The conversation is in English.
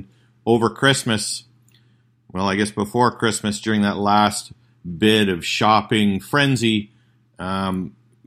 over Christmas, well, I guess before Christmas, during that last bit of shopping frenzy, um,